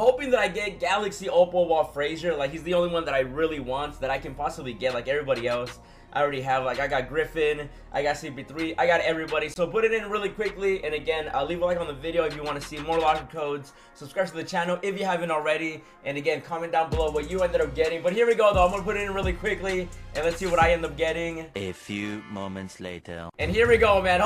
hoping that I get Galaxy Opal Walt Frazier. Like, he's the only one that I really want that I can possibly get. Like, everybody else, I already have. Like, I got Griffin. I got CP3. I got everybody. So put it in really quickly. And again, uh, leave a like on the video if you want to see more locker codes. Subscribe to the channel if you haven't already. And again, comment down below what you ended up getting. But here we go, though. I'm going to put it in really quickly. And let's see what I end up getting. A few moments later. And here we go, man.